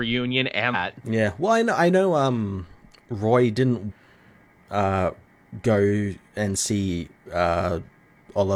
reunion and that. Yeah, well, I know, I know um, Roy didn't Uh, go and see uh,